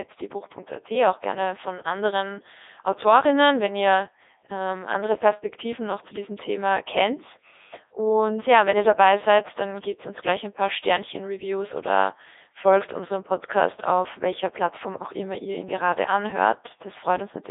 plaudern.diebuch.at, auch gerne von anderen Autorinnen, wenn ihr ähm, andere Perspektiven noch zu diesem Thema kennt. Und ja, wenn ihr dabei seid, dann gebt uns gleich ein paar Sternchen-Reviews oder folgt unserem Podcast auf welcher Plattform auch immer ihr ihn gerade anhört. Das freut uns